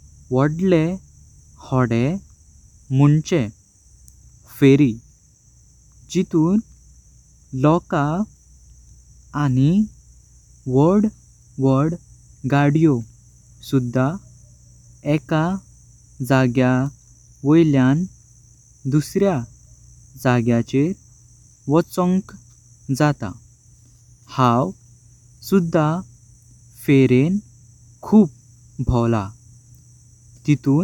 वडले होडे मुँचे फेरी जिथून लोक। आणि वड वड गाडीयों सुद्धा एका जाग्या वाल्यान दुस्या जाग्याच्या वचुंक जाता। हांव सुद्धा फेरीं खुब भोवला तितून